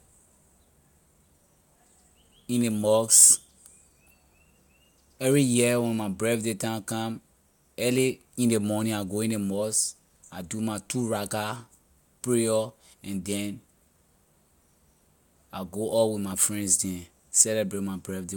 in ley masque. Every year when my birthday time come early in ley morning I go in ley masque I do my two raga prayer and then I go out with my friends them celebrate my birthday